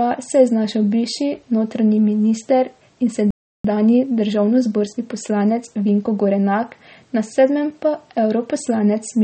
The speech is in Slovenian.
se je znašel bivši notranji minister in sedanji državnozborski poslanec Vinko Gorenak, na sedmem pa evroposlanec